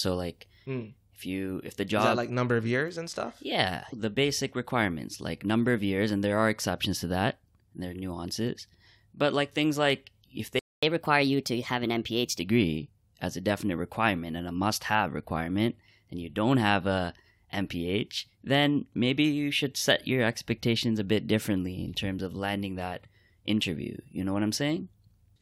So like mm. if you if the job like number of years and stuff? Yeah, the basic requirements like number of years and there are exceptions to that and there are nuances. But like things like if they require you to have an MPH degree as a definite requirement and a must have requirement and you don't have a MPH, then maybe you should set your expectations a bit differently in terms of landing that interview. You know what I'm saying?